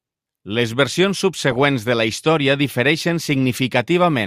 Les versions subsegüents de la història difereixen significativament.